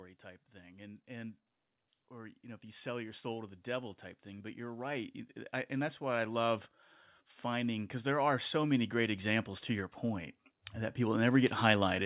type thing, and and or you know if you sell your soul to the devil type thing. But you're right, I, and that's why I love finding because there are so many great examples to your point that people never get highlighted,